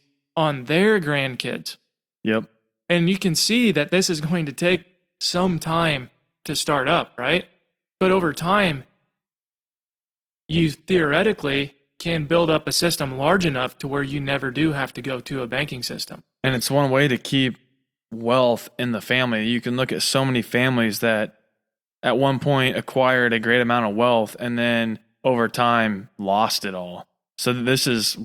on their grandkids. Yep. And you can see that this is going to take some time to start up, right? But over time, you theoretically can build up a system large enough to where you never do have to go to a banking system. And it's one way to keep wealth in the family. You can look at so many families that at one point acquired a great amount of wealth and then over time lost it all. So this is